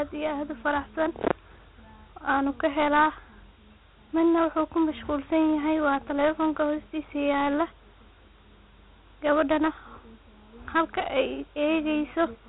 u farahsan waana kahela ,midna wuxu ku mashqulsan yahay waa telephone hostisa yala gabadana halka ay egeso